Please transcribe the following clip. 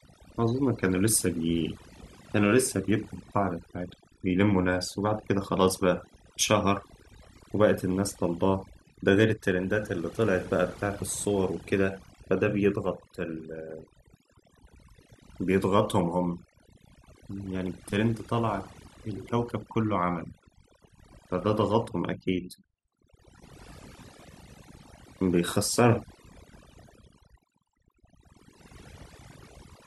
أظن كانوا لسه بي كانوا لسه بيبنوا القاعدة بتاعتهم بيلموا ناس وبعد كده خلاص بقى اتشهر وبقت الناس طالباه ده غير الترندات اللي طلعت بقى بتاعت الصور وكده فده بيضغط ال... بيضغطهم هم يعني الترند طلع الكوكب كله عمل فده ضغطهم أكيد بيخسرهم